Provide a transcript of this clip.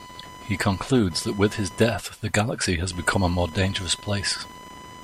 He concludes that with his death, the galaxy has become a more dangerous place.